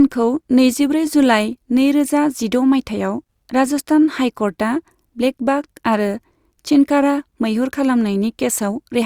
खानखौ नैजिब्रै जुलाइ नैरोजा जिद' मायथाइयाव राजस्थान हाइ क'र्टआ ब्लेकबाख आरो चिनकारा मैहुर खालामनायनि केसाव